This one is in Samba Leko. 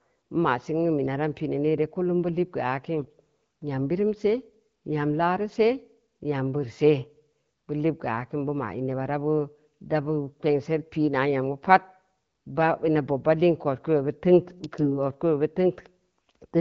n na’ sengu mena ran pin neu neere, kullum bu lib geu akin, nyam birum se nyam laaru se, nyam beureu se, bu lib ga akin bu ma in yeba rabu dabu kpengsel pi’na nyam geu pad ina bob ba liin keu odkudvel bid bid